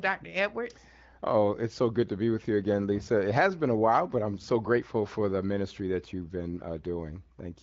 Dr. Edwards. Oh, it's so good to be with you again, Lisa. It has been a while, but I'm so grateful for the ministry that you've been uh, doing. Thank